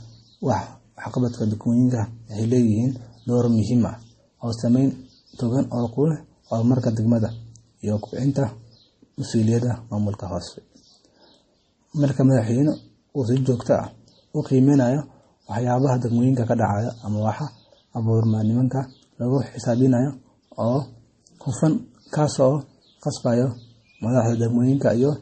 waxqabadka degmooyinka waxay leedahay door muhiim ah oo saameyn togan ku leh horumarka deegaanka iyo kobcinta masuuliyadda maamulka hoose. Marka madaxweynaha uu si joogto ah u qiimeeyo waxqabadka degmooyinka, waxaa abuurma nidaam lagu xisaabtamayo oo hufan, kaas oo ku qasbaya madaxda degmooyinka iyo